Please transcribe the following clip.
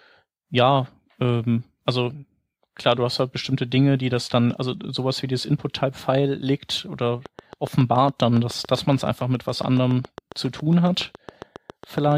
Ja, ähm, also klar, du hast halt bestimmte Dinge, die das dann, also sowas wie dieses Input-Type-File legt oder offenbart dann, dass, dass man es einfach mit was anderem zu tun hat, vielleicht.